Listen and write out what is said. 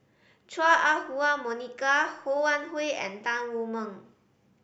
Chua Ah Huwa Monica Ho Wan Hui and Tan Wu Meng